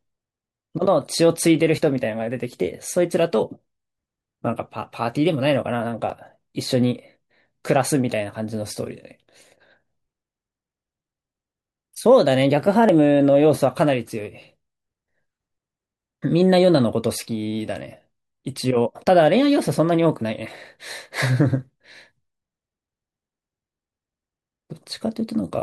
のの血を継いでる人みたいなのが出てきて、そいつらとなんかパ、パーティーでもないのかななんか、一緒に暮らすみたいな感じのストーリーだね。そうだね。逆ハレムの要素はかなり強い。みんなヨナのこと好きだね。一応。ただ恋愛要素そんなに多くないね。どっちかというとなんか、